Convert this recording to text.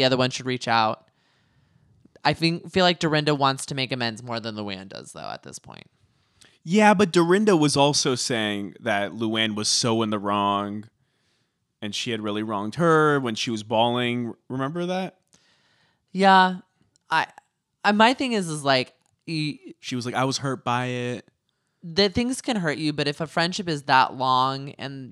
other one should reach out. I think feel like Dorinda wants to make amends more than Luann does, though, at this point. Yeah, but Dorinda was also saying that Luann was so in the wrong and she had really wronged her when she was bawling. Remember that? Yeah. I, I my thing is is like you, she was like I was hurt by it. That things can hurt you, but if a friendship is that long and